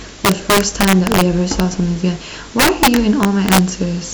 the first time that we ever saw something why are you in all my answers